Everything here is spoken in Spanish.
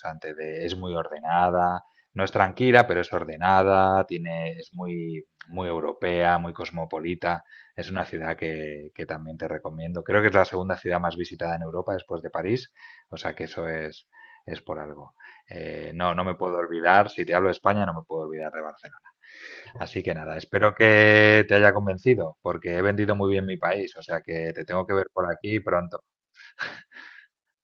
interesante, de- es muy ordenada, no es tranquila, pero es ordenada, tiene, es muy, muy europea, muy cosmopolita, es una ciudad que, que también te recomiendo. Creo que es la segunda ciudad más visitada en Europa después de París, o sea que eso es, es por algo. Eh, no, no me puedo olvidar, si te hablo de España, no me puedo olvidar de Barcelona. Así que nada, espero que te haya convencido, porque he vendido muy bien mi país, o sea que te tengo que ver por aquí pronto.